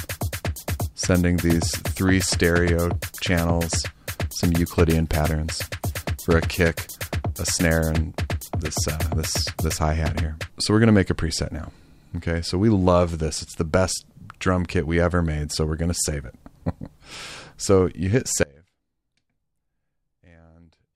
sending these three stereo channels some Euclidean patterns for a kick, a snare, and this uh, this this hi hat here. So we're gonna make a preset now. Okay, so we love this. It's the best drum kit we ever made. So we're gonna save it. so you hit save,